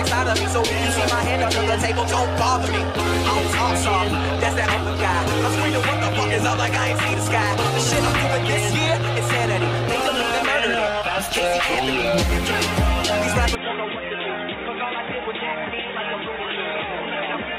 like side of me, so if you see my hand under the table, don't bother me. I'm talk soft, that's that other guy. I'm screaming, what the fuck is up? Like I ain't see the sky. rappers don't know what to do. Cause all I did was act mean like a lunatic. Now give